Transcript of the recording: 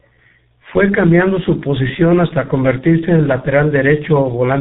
Fue cambiando su posición hasta convertirse en lateral derecho o volante